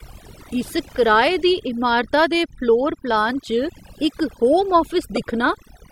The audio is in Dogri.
इस कराए दी इमारता दे फ्लोर प्लान च इक होम आफिस दिक्खना